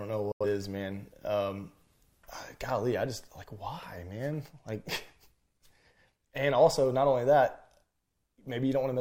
don't know what is, man. Um, golly, I just like why, man? Like, and also not only that, maybe you don't want to